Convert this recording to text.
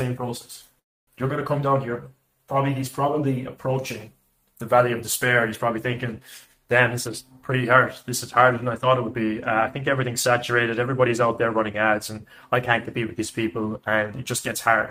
same process you're going to come down here probably he's probably approaching the valley of despair. He's probably thinking, damn, this is pretty hard. This is harder than I thought it would be. Uh, I think everything's saturated. Everybody's out there running ads, and I can't compete with these people, and it just gets hard.